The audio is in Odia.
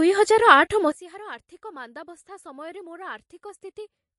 ଦୁଇହଜାରଆଠ ମସିହାର ଆର୍ଥିକ ମାନ୍ଦାବସ୍ଥା ସମୟରେ ମୋର ଆର୍ଥିକ ସ୍ଥିତି